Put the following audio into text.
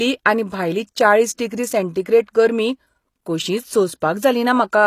आनी भायली चाळीस डिग्री सेंटीग्रेड गर्मी कशींच सोंसपाक जालीना म्हाका.